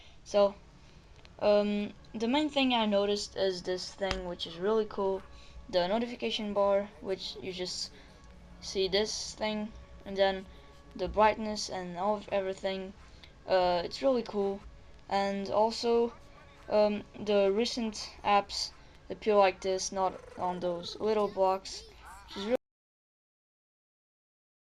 So, um, the main thing I noticed is this thing which is really cool, the notification bar, which you just see this thing, and then the brightness and all of everything. Uh, it's really cool, and also um, the recent apps appear like this, not on those little blocks, which is really